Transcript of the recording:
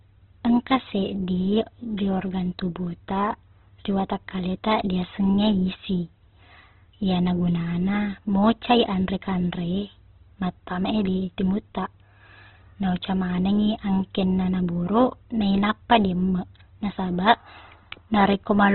Engka seddi di organ tubuhtaq- ri wataq kaletaq diaseng e isi iyena gunana mocai anre-kanre e mattama e di timutta naoca maneng i angkenna naburuq nainappa diemmeq nasabaq narekko